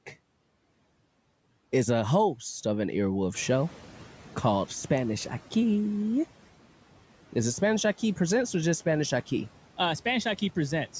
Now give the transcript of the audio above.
is a host of an Earwolf show called Spanish Aquí. Is it Spanish Aquí Presents or just Spanish Aquí? Uh, Spanish Aquí Presents,